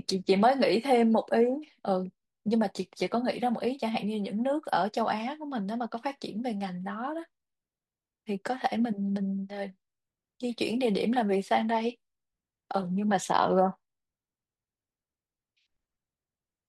chị chị mới nghĩ thêm một ý ừ nhưng mà chị chị có nghĩ ra một ý chẳng hạn như những nước ở châu Á của mình đó mà có phát triển về ngành đó đó thì có thể mình mình ờ, di chuyển địa điểm làm việc sang đây ừ nhưng mà sợ rồi.